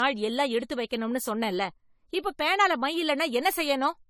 நாள் எல்லாம் எடுத்து வைக்கணும்னு சொன்னேன்ல, இப்ப பேனால மை இல்லன்னா என்ன செய்யணும்?